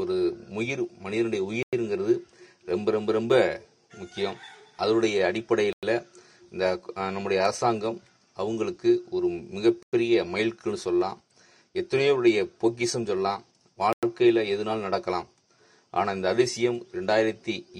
ஒரு உயிர் மனிதனுடைய உயிருங்கிறது ரொம்ப ரொம்ப ரொம்ப முக்கியம் அதனுடைய அடிப்படையில் இந்த நம்முடைய அரசாங்கம் அவங்களுக்கு ஒரு மிகப்பெரிய மைல்கள்னு சொல்லலாம் எத்தனையோருடைய பொக்கிசம் சொல்லலாம் வாழ்க்கையில் எதுனாலும் நடக்கலாம் ஆனால் இந்த அதிசயம் ரெண்டாயிரத்தி